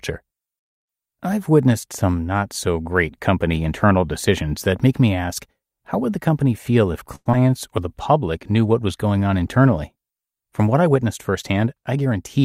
culture. I've witnessed some not so great company internal decisions that make me ask, how would the company feel if clients or the public knew what was going on internally? From what I witnessed firsthand, I guarantee